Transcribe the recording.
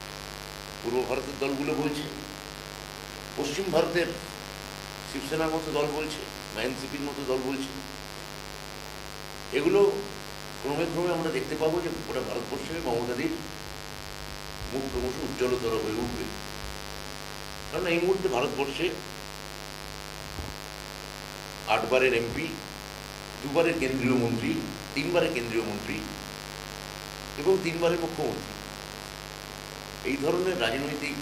পূর্ব ভারতের দলগুলো বলছে পশ্চিম ভারতের শিবসেনার মতো দল বলছে বা এনসিপির মতো দল বলছে এগুলো ক্রমে ক্রমে আমরা দেখতে পাবো যে গোটা ভারতবর্ষে মমতাদির মুখ ক্রমশ উজ্জ্বলতর হয়ে উঠবে কারণ এই মুহূর্তে ভারতবর্ষে আটবারের এমপি দুবারের কেন্দ্রীয় মন্ত্রী তিনবারের কেন্দ্রীয় মন্ত্রী এবং তিনবারের মুখ্যমন্ত্রী এই ধরনের রাজনৈতিক